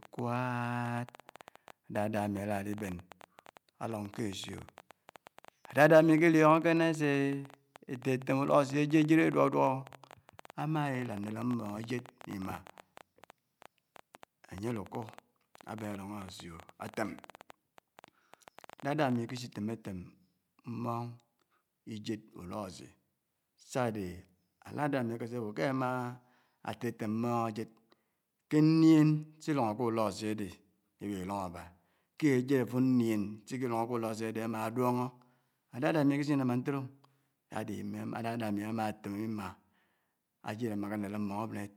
kwaad dádá mi álá dibèn álòng kè ésiò dádá ámi ikiliòngòke ná ésé ètètèm ulósi èjèjèd eduòduòk o, ámálád nlèlèng mmóng ijèd imá ányè lukó ábèn álòng isiò átèm dádá mi ikisítèmè tèm mmóng ijèd ulòsi sà ádè dádá ámi ákèsè bò kè ámá tètèm mmóng ájèd kè ndièn sí lòngò kè ulòsi ádè ibihí dòngò ábá kè ájèd áfud ndièn sikidòngò kè ulòsi ádè ámá áduòngò ádádá mi ikisí námá ntèdè o, ádè ini ádádá ámi ámátèm imá ájèd ámá kè nlèlèng mmóng ábèn